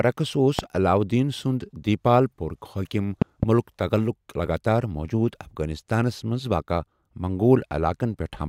برعقس اوس علاؤالدینٕ سٗند دیپالپورٕٗک حٲكِم مٔلِک تٗغلٗك لگاتار موُجوُدٕ افغانستانس منٛز واقہٕ منگول علاقن پٮ۪ٹھ